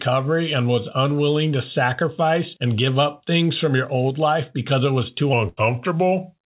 recovery and was unwilling to sacrifice and give up things from your old life because it was too uncomfortable? That